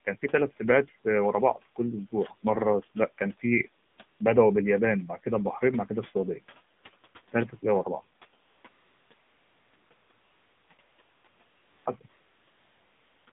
كان في ثلاث سباقات في- ورا بعض كل أسبوع مرة سباق كان في بدأوا باليابان بعد كده البحرين بعد كده السعودية ثلاث سباقات ورا بعض حسب